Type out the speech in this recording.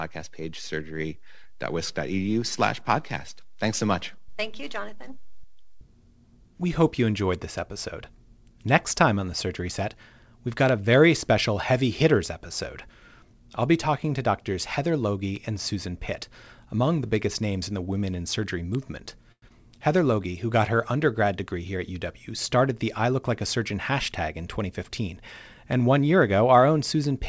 podcast page, surgery.wisc.edu slash podcast. Thanks so much. Thank you, Jonathan. We hope you enjoyed this episode. Next time on the surgery set, we've got a very special heavy hitters episode. I'll be talking to doctors Heather Logghe and Susan Pitt, among the biggest names in the women in surgery movement. Heather Logghe, who got her undergrad degree here at UW, started the I Look Like a Surgeon hashtag in 2015 and one year ago, our own Susan